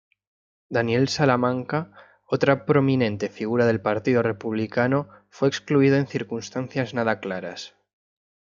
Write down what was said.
Daniel Salamanca, otra prominente figura del Partido Republicano, fue excluido en circunstancias nada claras.